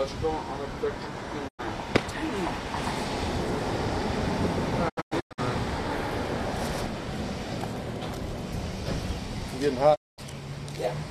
eligible on the production Alright, hang on. You getting hot? Yeah,